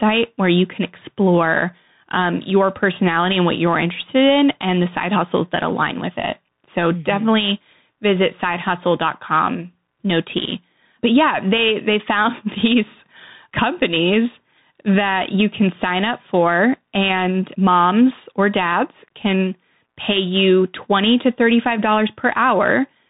website where you can explore um, your personality and what you're interested in and the side hustles that align with it. So mm-hmm. definitely visit sidehustle.com no tea. But yeah, they they found these companies that you can sign up for and moms or dads can pay you 20 to $35 per hour